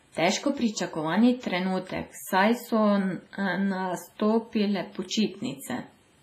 Težko pričakovani trenutek, saj so nastopile počitnice.